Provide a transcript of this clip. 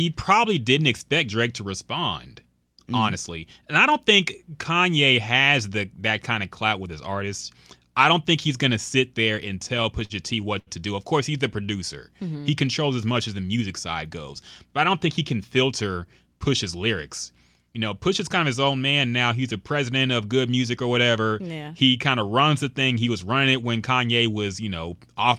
he probably didn't expect Drake to respond mm. honestly. And I don't think Kanye has the that kind of clout with his artists. I don't think he's gonna sit there and tell Pusha T what to do. Of course, he's the producer. Mm-hmm. He controls as much as the music side goes. But I don't think he can filter Pusha's lyrics. You know, Pusha's kind of his own man now. He's the president of good music or whatever. Yeah. He kind of runs the thing. He was running it when Kanye was, you know, off